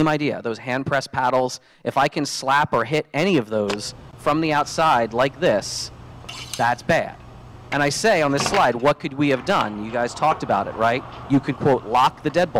idea, those hand press paddles. If I can slap or hit any of those from the outside like this, that's bad. And I say on this slide, what could we have done? You guys talked about it, right? You could, quote, lock the deadbolt.